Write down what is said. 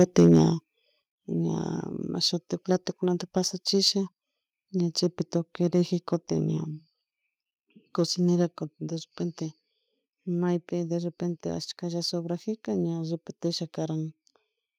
ña ña mashiti platokunta paschisha cahypi tukuy riji ña cocinera kutin derrepente maypi derrepente ashkalla sobrajika repetisha karan